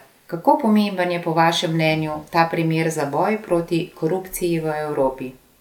kako pomemben je po vašem mnenju ta primer za boj proti korupciji v Evropi?